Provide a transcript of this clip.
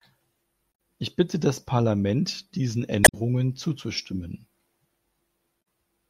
Ich bitte das Parlament, diesen Änderungen zuzustimmen.